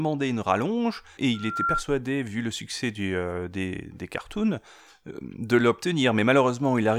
demander une rallonge, et il était persuadé, vu le succès du, des, des, cartoons, de l'obtenir. Mais malheureusement, il arrive